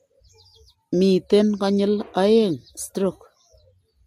Miten konyil oeng stroke